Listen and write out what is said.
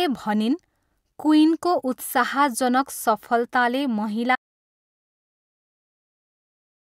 भनिन्, क्विइनको उत्साहजनक सफलताले महिला